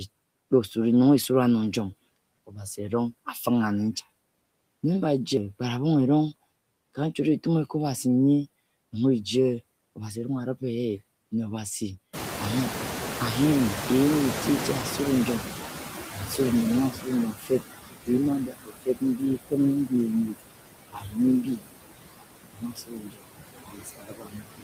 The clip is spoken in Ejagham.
Nong esura no njom, obasi erong a finghe ane nchane mme mbaji Exparabong erong, ka nchot etun ekobhası nyi, nong ejie Obasi eron aribhe nine obase amit. ayen eyim eti-eti, asura njom, azune-njom nong azune-njom feb, eyim abu-afo feb, mbi kin nne onjuk ayimi mbi nong azure-njom, obasi aribha amit eyin abhe